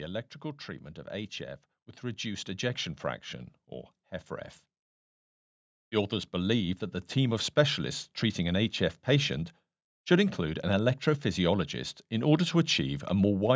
electrical treatment of HF with reduced ejection fraction, or HFrEF. The authors believe that the team of specialists treating an HF patient should include an electrophysiologist in order to achieve a more